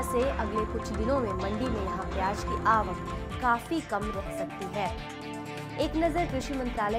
से अगले कुछ दिनों में मंडी में यहाँ प्याज की आवक काफी कम रह सकती है एक नज़र कृषि मंत्रालय